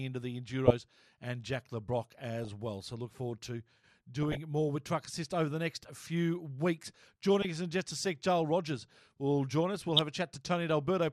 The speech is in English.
into the Enduros and Jack LeBrock as well. So look forward to doing more with Truck Assist over the next few weeks. Joining us in just a sec, Joel Rogers will join us. We'll have a chat to Tony D'Alberto.